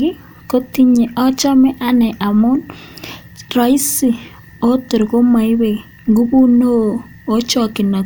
ii kotinye, achame anee amun: roisi, oh tor komoibe ngubut neo, ago chokinogse